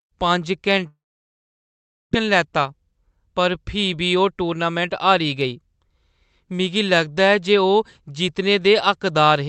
पंज घैंटे लैता पर फ्ही बी ओह् टूर्नामैंट हारी गेई। मिगी लगदा ऐ जे ओह् जित्तने दे हक्कदार